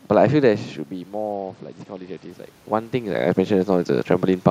but like I feel there should be more like these kind of leisure activities like one thing like I mention just now is a trampoline park